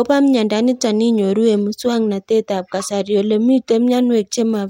akopo miondo nitok inyoru eng' muswog'natet ab kasari ole mito mianwek che